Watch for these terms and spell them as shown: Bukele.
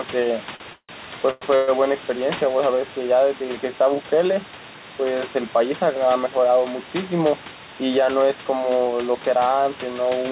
porque pues fue buena experiencia. Vos sabés que ya desde que está Bukele, pues el país ha, ha mejorado muchísimo y ya no es como lo que era antes, ¿no? Un